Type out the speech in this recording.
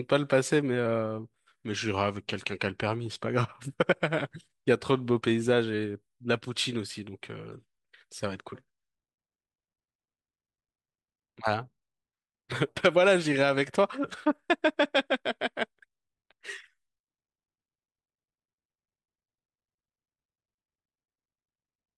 pas le passer, mais, euh, mais j'irai avec quelqu'un qui a le permis, c'est pas grave. Il y a trop de beaux paysages et de la poutine aussi, donc euh, ça va être cool. Voilà, bah, voilà, j'irai avec toi.